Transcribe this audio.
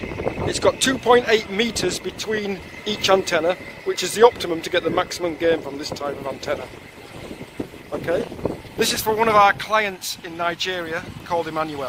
It's got 2.8 meters between each antenna, which is the optimum to get the maximum gain from this type of antenna. Okay, this is for one of our clients in Nigeria called Emmanuel.